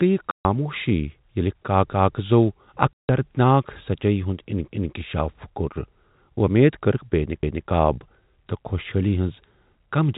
گٔیۍ خاموشی ییلِہ کاغذَو اکھ دردناک سچٲیی ہُند انکشاف کوٚر، وۄمیدٕ کرکھ بے نقاب تہٕ خوشحٲلی ہٕنز کم